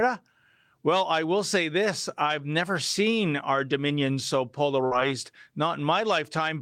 Well, I will say this I've never seen our Dominion so polarized, not in my lifetime,